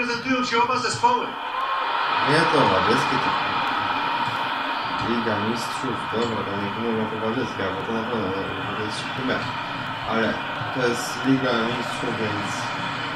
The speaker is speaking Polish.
zaprezentują się oba zespoły. Nie towarzyskie, tylko Liga Mistrzów, dobra, nie mówię towarzyska, bo to na pewno to jest szybki mecz. Ale to jest Liga Mistrzów, więc...